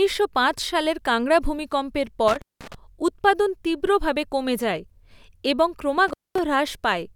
ঊনিশশো পাঁচ সালের কাংড়া ভূমিকম্পের পর উৎপাদন তীব্রভাবে কমে যায় এবং ক্রমাগত হ্রাস পায়।